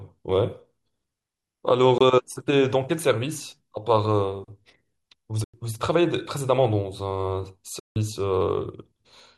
Ouais. Alors, euh, c'était dans quel service, à part... euh, Vous, vous travaillez d- précédemment dans un service euh,